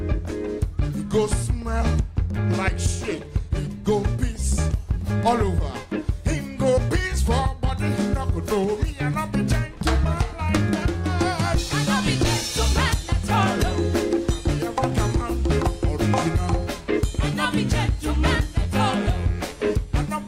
go smell like shit. You go piss all over. Him go piss for body. He not know me. I not be gentleman like that. I not be gentleman at all. I African man, original. I not be gentleman at all. I not